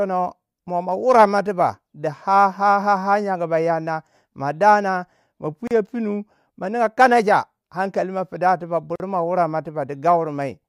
tono, mo mo wurei mo tiba di har- ha- ha har yangu ba yanna. ma dana. ma puyei pinu. ma ninga kanacha. hankali mo pida tiba. bur mo wuri mo tiba di gaure mai.